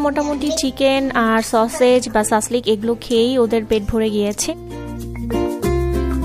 মোটামুটি চিকেন আর সসেজ বা সাসলিক এগুলো খেয়েই ওদের পেট ভরে গিয়েছে